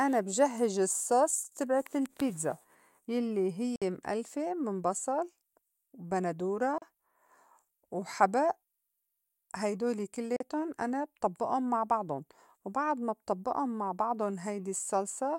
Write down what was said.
أنا بجهّز الصّوص تبعت البيتزا يلّي هيّ مألْفة من بصل، بندورة، وحبئ هيدولي كلّايتُن انا بطبّئُن مع بَعْضُن وبعد ما بطبّئُن مع بعضُن هيدي الصّلصة